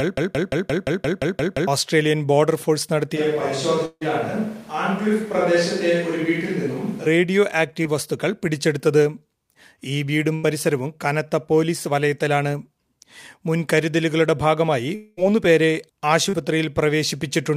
Australian border force നടത്തിയ പരിശോധനയിലാണ് ആൺക്ലിഫ് പ്രദേശത്തെ ഒരു വീട്ടിൽ നിന്നും റേഡിയോ ആക്റ്റീവ് വസ്തുക്കൾ പിടിച്ചെടുത്തത് ഈ വീടും പരിസരവും കനത്ത പോലീസ് വലയത്തിലാണ് മുൻകരുതലുകളുടെ ഭാഗമായി മൂന്ന് പേരെ ആശുപത്രിയിൽ പ്രവേശിപ്പിച്ചിട്ടുണ്ട്